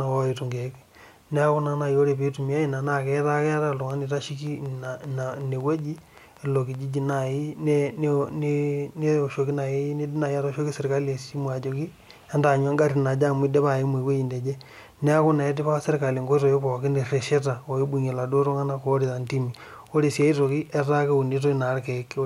odungito enkeek neeku naaaji ore pee eitumiai ena netaa keetae oltung'ani oitasheki enewueji elo Kijiji kidim najii atoshoki sirkali esimu ajoki entanyu egari naaje amu edipa ayimu ewueji nejee neeku etipika sirkali eresheta orita entimi ore sii aitoki etaa keunitoi irkeek